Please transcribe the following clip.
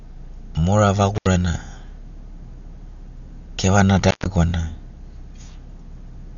mora vagurana kevana daragwana